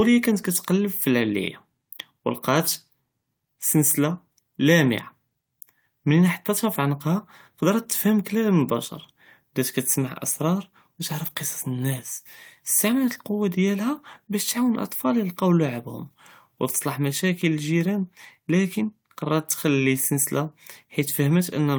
קנת קתג'לב פי אלעליה, ולקאת סנסלה לאמעה, מן חטתה פי ענקה כדרת תפהם קלם אלבשר, ולט קטסמע אסראר באש תערף קסס אלנאס, אסתעמלת אלכוח דיאלאה באש תעוון אלאטפאל ילקאו לעביהם, ותסלאח משאקל אלג'ירן, לקין קררת תחלلي אלסנסלה חית פהמת אן